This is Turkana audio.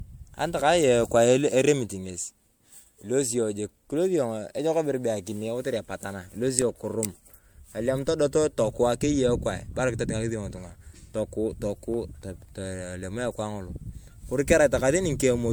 Anitaa arae ekwae eremit ng'esi, ilosi yong jik, ilosi yong ooh ejok ibere bee akinee kotere epatana. Ilosi yong kirum, tolem todotoo ekwae keyei ekwae baraa kitoting’akis ng’itung'a, tokuu tokuu tolemunea ekwae ng’olo. Kori kerai tokae ng’imuyo,